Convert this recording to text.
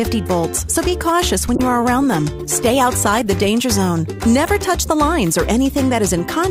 volts, so be cautious when you are around them. Stay outside the danger zone. Never touch the lines or anything that is in